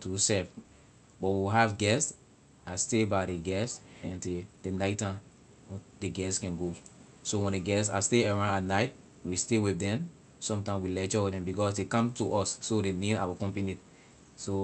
to surf but when we have guest I stay by ley guest neh until ley night time ley guest can go so when ley guest are stay around at night we stay with them sometime we lecture with them because ley come to us so ley need our company. so